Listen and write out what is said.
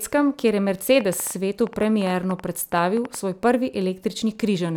kjer je Mercedes svetu premierno predstavil svoj prvi električni križanec.